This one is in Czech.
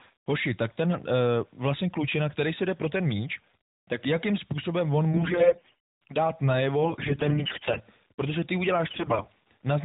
hoši, tak ten e, vlastně klučina, který se jde pro ten míč, tak jakým způsobem on může dát najevo, že ten míč chce. Protože ty uděláš třeba